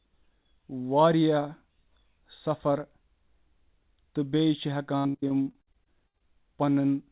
توانائی، دفاع تہٕ استحکام